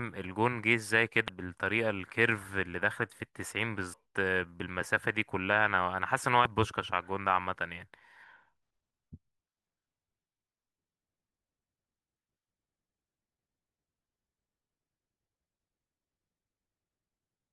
الجون جه ازاي كده بالطريقة الكيرف اللي دخلت في التسعين بالظبط آه، بالمسافة دي كلها انا انا حاسس ان هو هياخد بوشكاش على الجون ده عامة يعني